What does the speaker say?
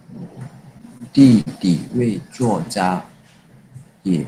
弟弟为作家武野